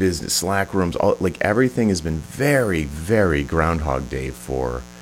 business, slack rooms, all like everything has been very, very Groundhog Day for